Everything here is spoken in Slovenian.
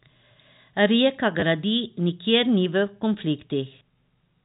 Rijeka gradi, nikjer ni v konfliktnih.